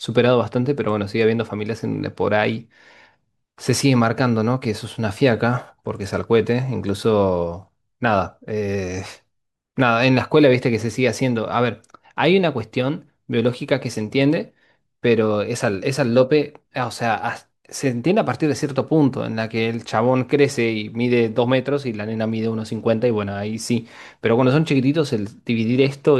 superado bastante, pero bueno, sigue habiendo familias en, por ahí se sigue marcando, ¿no? Que eso es una fiaca, porque es al cohete, incluso, nada, eh, nada, en la escuela viste que se sigue haciendo. A ver, hay una cuestión biológica que se entiende, pero es al, es al lope, ah, o sea, as- se entiende a partir de cierto punto en la que el chabón crece y mide dos metros y la nena mide uno cincuenta y bueno, ahí sí. Pero cuando son chiquititos, el dividir esto